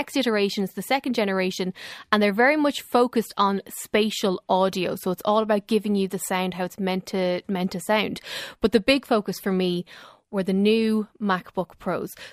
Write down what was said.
iteration, it's the second generation, and they're very much focused on spatial audio. So it's all about giving you the sound how it's meant to meant to sound. But the big focus for me were the new MacBook Pros.